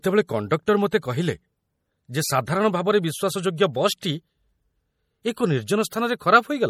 ଯେତେବେଳେ କଣ୍ଡକ୍ଟର ମୋତେ କହିଲେ ଯେ ସାଧାରଣ ଭାବରେ ବିଶ୍ୱାସଯୋଗ୍ୟ ବସ୍‌ଟି ଏକ ନିର୍ଜନ ସ୍ଥାନରେ ଖରାପ ହୋଇଗଲା!